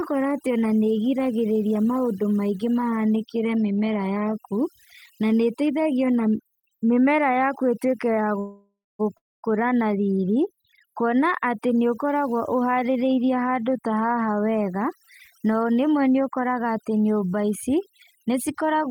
ũgakora atĩ ona nĩ ĩgiragĩrĩria maũndũ maingĩ mahanĩkĩre mĩmera yaku na nĩ ĩteithagia ona mĩmera yaku ĩtuĩke ya gũkũra na riri. Kuona atĩ nĩ ũkoragwo ũharĩrĩirie handũ ta haha wega na rĩmwe nĩ ũkoraga atĩ nyũmba ici nĩ cikoragwo